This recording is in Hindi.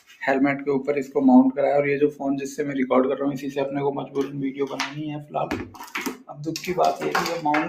हेलमेट के ऊपर इसको माउंट कराया और ये जो फ़ोन जिससे मैं रिकॉर्ड कर रहा हूँ इसी से अपने को मजबूरन वीडियो बनानी है फिलहाल अब दुख की बात यह है कि ये माउंट